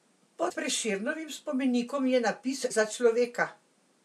Pod Prešernovim spomenikom je napis Za človeka!